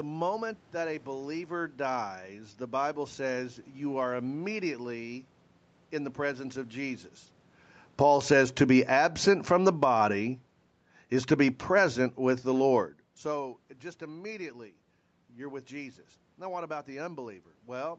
moment that a believer dies, the Bible says you are immediately in the presence of Jesus. Paul says to be absent from the body is to be present with the Lord. So just immediately, you're with Jesus. Now, what about the unbeliever? Well,